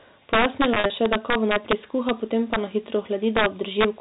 Pojasnila je še, da kavo najprej skuha, potem pa na hitro ohladi, da obdrži